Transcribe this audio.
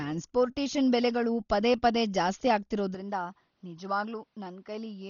transportation ಬೆಲೆಗಳು ಪದೇ ಪದೇ ಜಾಸ್ತಿ ಆಗ್ತಿರೋದ್ರಿಂದ ನಿಜ್ವಾಗ್ಲೂ ನನ್ಕೈಲಿ